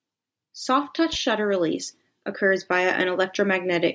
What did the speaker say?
Soft-touch shutter release occurs via an electromagnetic